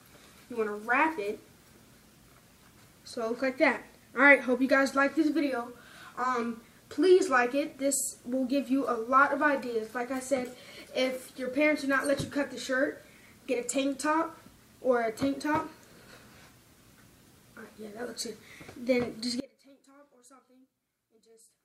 You want to wrap it. So look like that. Alright, hope you guys like this video. Um, please like it. This will give you a lot of ideas. Like I said, if your parents do not let you cut the shirt, get a tank top or a tank top. yeah, that looks good. Then just get a tank top or something and just